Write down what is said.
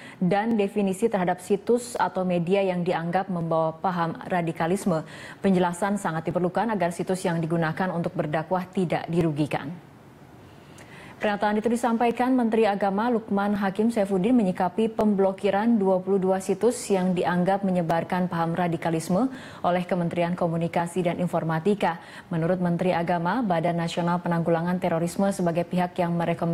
dan definisi terhadap situs atau media yang dianggap membawa paham radikalisme. Penjelasan sangat diperlukan agar situs yang digunakan untuk berdakwah tidak dirugikan. Pernyataan itu disampaikan Menteri Agama Lukman Hakim Saifuddin menyikapi pemblokiran 22 situs yang dianggap menyebarkan paham radikalisme oleh Kementerian Komunikasi dan Informatika. Menurut Menteri Agama, Badan Nasional Penanggulangan Terorisme sebagai pihak yang